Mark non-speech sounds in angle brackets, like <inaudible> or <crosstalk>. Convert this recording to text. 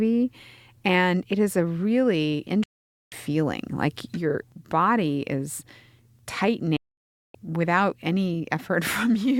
maybe. And it is a really interesting feeling. Like your body is tightening without any <laughs> effort from